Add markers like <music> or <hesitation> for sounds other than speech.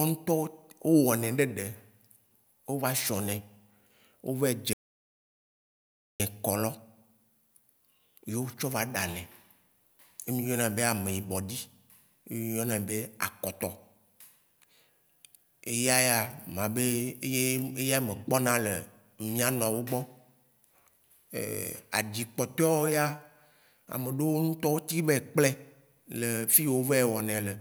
ŋtɔ o wɔnɛ ɖeɖe, o va shɔnɛ, o vaɛ dze kɔlɔ ye o tsɔ va ɖa nɛ. E mí yɔnɛ be me yibɔ ɖi, mí yɔnɛ be akɔtɔ. Eya ya ma be eya me kpɔ na le mía nɔ wo gbɔ. <hesitation> Aɖi kpɔteo ya, ameɖeo ŋtɔ ŋtsi vɛ kplɛ le fi o vɛ wɔnɛ le,